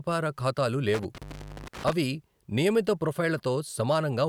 వ్యాపార ఖాతాలు లేవు. అవి నియమిత ప్రొఫైళ్లతో సమానంగా